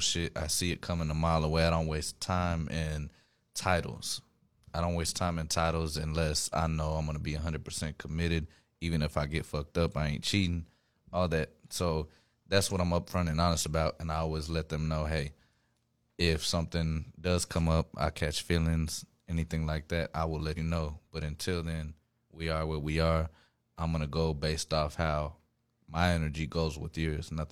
bullshit. I see it coming a mile away. I don't waste time in titles. I don't waste time in titles unless I know I'm going to be 100% committed even if I get fucked up, I ain't cheating, all that. So that's what I'm upfront and honest about. And I always let them know, hey, if something does come up, I catch feelings, anything like that, I will let you know. But until then, we are where we are. I'm gonna go based off how my energy goes with yours, nothing